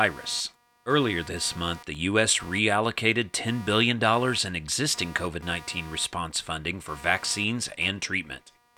virus. Earlier this month, the U.S. reallocated $10 billion in existing COVID 19 response funding for vaccines and treatment.